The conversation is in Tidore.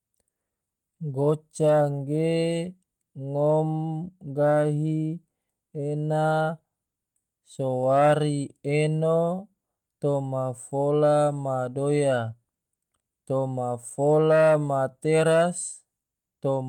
Goca ge ngom gahi ena so wari eno toma fola ma doya, toma fola ma teras, toma